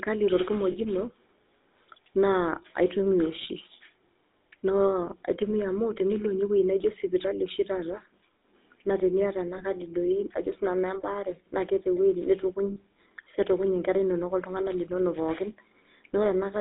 serkali torkimojino, naa aitumiya oshi naa aitumiya amuu tenilo ewueji naijo sipitali oshi taata naa teniyata ena kadi doi ajo sii nanu naa embaare, naa keeta ewueji nitukuny netukuny inkera inonok oltung'anak linonok pookin naa ore ena